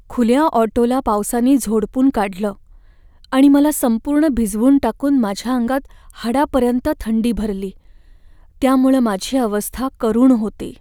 खुल्या ऑटोला पावसानी झोडपून काढलं आणि मला संपूर्ण भिजवून टाकून माझ्या अंगात हाडापर्यंत थंडी भरली, त्यामुळं माझी अवस्था करुण होती.